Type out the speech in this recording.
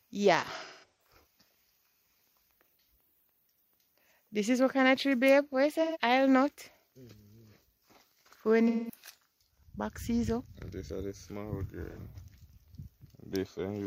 yeah this is what kind of tree babe Where's I'll not when back season this is a small girl this one you